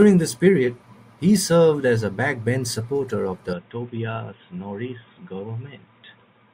During this period, he served as a backbench supporter of Tobias Norris's government.